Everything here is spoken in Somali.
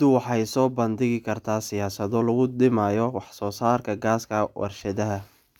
waxay soo bandhigi kartaa siyaasado lagu dhimayo wax soo saarka gaaska warshadaha.